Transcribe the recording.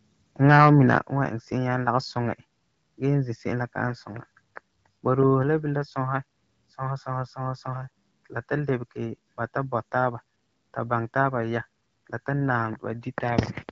eŋa wan mina n wan iŋɛ se'em lagum suŋɛ e, gee e zi se'em la ka ani suŋa. Ba doose la bilam sɔsɛ, sɔsɛ sɔsɛ sɔsɛ sɔsɛ, ti la ta lebege ba ta bɔ taaba, ta baŋɛ taaba yɛla, ti la ta Na'am ba di taaba